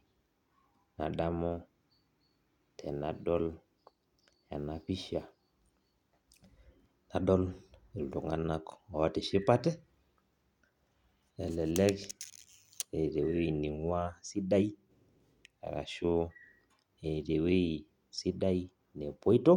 nadamu tanadol enapisha nadol ltunganak otishipate elelek eeta ewoi naingua ashu eeta ewue sidai nepoito